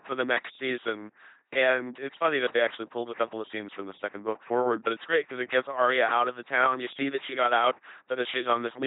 for the next season. And it's funny that they actually pulled a couple of scenes from the second book forward, but it's great because it gets Arya out of the town. You see that she got out, but that she's on this